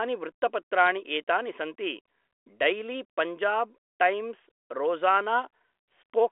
वृत्तपत्राणि एतानि सन्ति डैली पञ्जाब् टैम्स्, रोजाना